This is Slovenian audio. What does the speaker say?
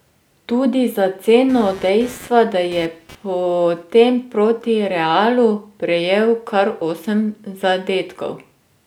Tudi za ceno dejstva, da je potem proti Realu prejel kar osem zadetkov.